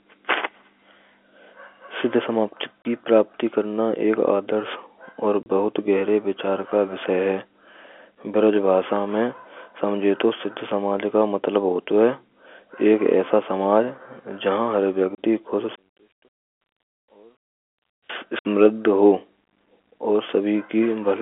Sidh samadhi Ki prapti karna ek aadarsh aur bahut gehre vichar ka vishay hai. Brajbhasha main samjh hetu sidh samadhi ka matlab hota hai ek aisa samaj jahan har vyakti ko santusht aur samradh ho aur sabhi ki